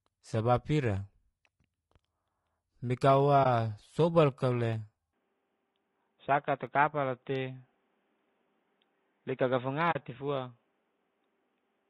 Sabab ira mikau'a sobal kau'le sakata kapala'te lekaga fanga tifua,